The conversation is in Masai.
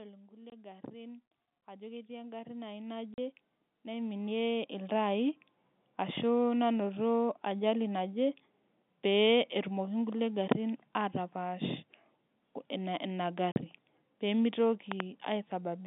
inkulie garin ajo keti engari naji naje naiminie iltai, ashu nanoto ajali naje, pee etumoki inkulie garin atapash ina gari, pee mitoki aisababisha